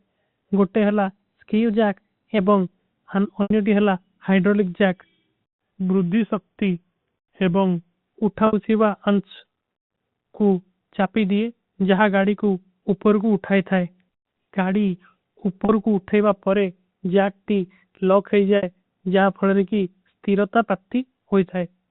ଗୋଟେ ହଲା screw jack ଏବଂ ଅନ। ଅନ୍ଯୋ ଟୀ ହଲା ହାଇଡରୋଲିକ ଜାକ ବୁରୁଦ୍ଧୀ। ସକ୍ତି ଏବଂ ଉଠାଉଚୀଵା ଅଂଚ କୋ ଚାପୀ ଦିଯେ। ଜହାଁ ଗାଡୀ କୋ ଉପର କୋ ଉଠାଏ ଥାଏ ଗାଡୀ। ଉପର କୋ ଉଠାଏଵା ପରେ ଜାକ ଟୀ ଲକ ହୈ। ଜାଏ ଜାପଡନେ କୀ ସ୍ତିରତା ପତ୍ତି ହୋଈ ଥାଏ।